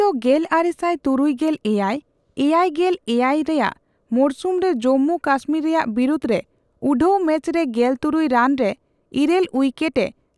ᱜᱮᱞᱟᱨᱮᱥᱟᱭ ᱛᱩᱨᱩᱭᱜᱮᱞ ᱮᱭᱟᱭ ᱼᱮᱭᱟᱭ ᱜᱮᱞ ᱮᱭᱟᱭ ᱨᱮᱭᱟᱜ ᱢᱚᱨᱥᱩᱢᱨᱮ ᱡᱚᱢᱢᱩᱼᱠᱚᱥᱢᱤᱨ ᱨᱮᱭᱟᱜ ᱵᱤᱨᱩᱫᱽ ᱨᱮ ᱩᱰᱷᱟᱹᱣ ᱢᱮᱪ ᱨᱮ ᱜᱮᱞ ᱛᱩᱨᱩᱭ ᱨᱟᱱ ᱨᱮ ᱤᱨᱟᱹᱞ ᱩᱭᱠᱮᱴᱮ